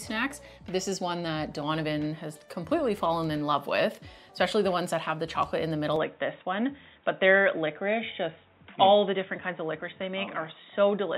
snacks, but this is one that Donovan has completely fallen in love with, especially the ones that have the chocolate in the middle like this one. But their licorice, just mm. all the different kinds of licorice they make oh. are so